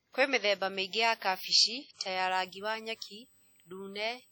Kwĩ mĩthemba mĩingĩ ya kabeci ta ya rangi wa nyeki, ndune.